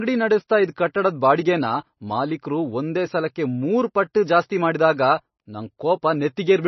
ಅಂಗ್ಡಿ ನಡೆಸ್ತಾ ಇದ್ ಕಟ್ಟಡದ್ ಬಾಡ್ಗೆನ ಮಾಲೀಕ್ರು ಒಂದೇ ಸಲಕ್ಕೆ ಮೂರ್ ಪಟ್ಟ್ ಜಾಸ್ತಿ ಮಾಡ್ದಾಗ ನಂಗ್ ಕೋಪ ನೆತ್ತಿಗೇರ್ಬಿಡ್ತು.